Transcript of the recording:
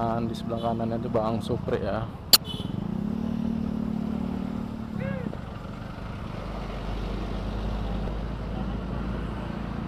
di sebelah kanannya itu Bang Supri ya.